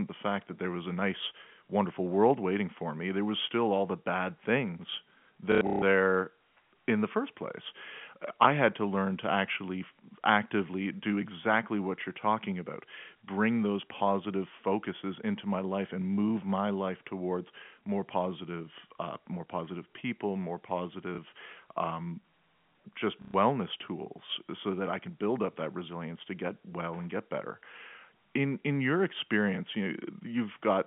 the fact that there was a nice, wonderful world waiting for me. There was still all the bad things that were there in the first place. I had to learn to actually actively do exactly what you're talking about. Bring those positive focuses into my life and move my life towards more positive, uh, more positive people, more positive um, just wellness tools so that I can build up that resilience to get well and get better. In in your experience, you know, you've got